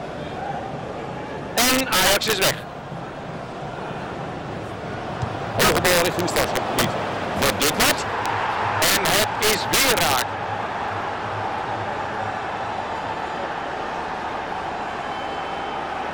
En Ajax is weg. Hoge bal richting strafschopgebied. Wordt dit wat? En het is weer raak.